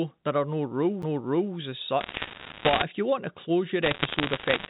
there are no rules as such, but if you want to close your episode effectively,